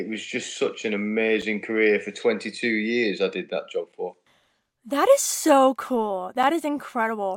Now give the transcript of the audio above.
was just such an amazing career for 22 years. I did that job for. That is so cool. That is incredible.